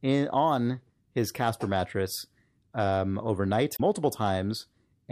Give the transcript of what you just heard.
in on his Casper mattress um, overnight multiple times,